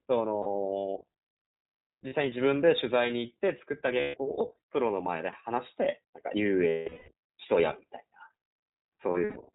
その、実際に自分で取材に行って作った原稿をプロの前で話して、なんか優競い合うみたいな。そういのと